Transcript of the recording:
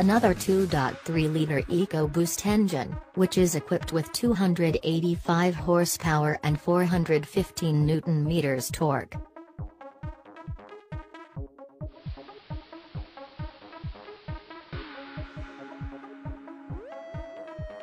another 2.3-liter EcoBoost engine, which is equipped with 285 horsepower and 415 newton meters torque.